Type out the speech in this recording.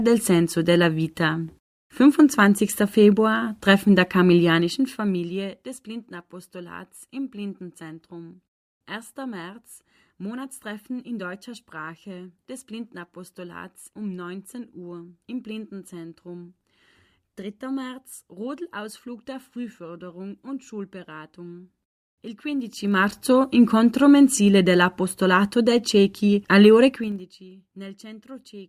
del senso della vita. 25. Februar Treffen der kamilianischen Familie des Blindenapostolats im Blindenzentrum. 1. März Monatstreffen in deutscher Sprache des Blindenapostolats um 19 Uhr im Blindenzentrum 3. März Rodelausflug der Frühförderung und Schulberatung. Il 15 marzo incontro mensile dell'Apostolato dei Ciechi alle ore 15 nel centro